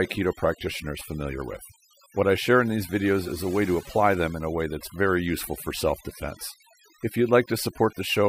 Aikido practitioner is familiar with. What I share in these videos is a way to apply them in a way that's very useful for self defense. If you'd like to support the show,